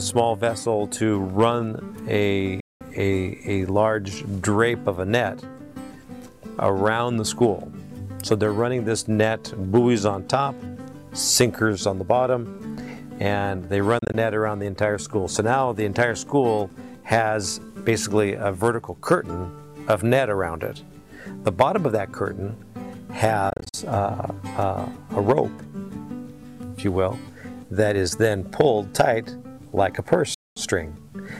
small vessel to run a a, a large drape of a net around the school. So they're running this net, buoys on top, sinkers on the bottom, and they run the net around the entire school. So now the entire school has basically a vertical curtain of net around it. The bottom of that curtain has uh, uh, a rope if you will, that is then pulled tight like a purse string.